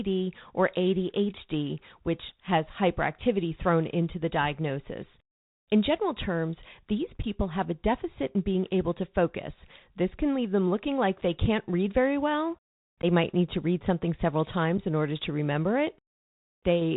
ADD or ADHD, which has hyperactivity thrown into the diagnosis. In general terms, these people have a deficit in being able to focus. This can leave them looking like they can't read very well. They might need to read something several times in order to remember it. They